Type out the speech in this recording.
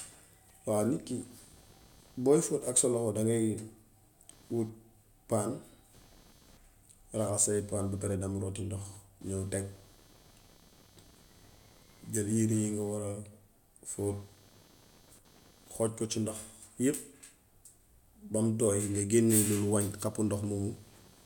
Waaw nit ki, booy fóot ak sa loxo dangay wut paan raxasee paan bi ba pare wuti ndox, ñëw teg, jël yëre yi nga war a fóot, xooj ko ci ndox yépp bam tooy nga génnee leen wañ, xappu ndox moomu